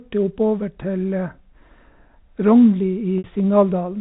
oppover til Rognli i Signaldalen.